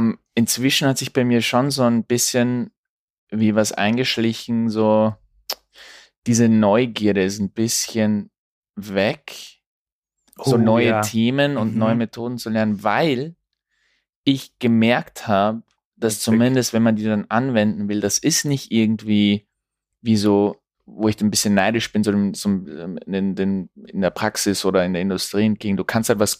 ähm, inzwischen hat sich bei mir schon so ein bisschen wie was eingeschlichen, so diese Neugierde ist ein bisschen weg, oh, so neue ja. Themen und mhm. neue Methoden zu lernen, weil ich gemerkt habe, dass Richtig. zumindest, wenn man die dann anwenden will, das ist nicht irgendwie wie so, wo ich ein bisschen neidisch bin, so, ähm, in, so in, in, in der Praxis oder in der Industrie hingegen. Du kannst halt was